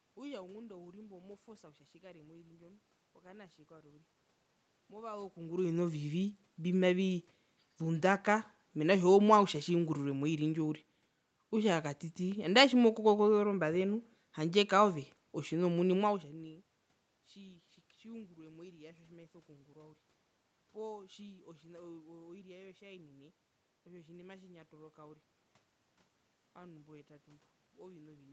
okutja ngunda urimbo mofosa kutja tjikare moiri ndjo nu oo ka ookana tjii kwarwe uriri movaza okungura ovina ovivi mbimavii zundaka mena kutja oo movanga kutja tjiungurirwe moiri ndjo uriri, okutja katiti nandae tjimokokozora ozombaze nu handje kaove otjina omuni movanga kutja nai tji tjiungurwe moii yatjo tjimaiso kungurwa uriri poo tji otjina oiri yatjo tjiyaenene otjo tjini matjinyotoroka uriri ovandu imbo vetatu mbo oovina ovinene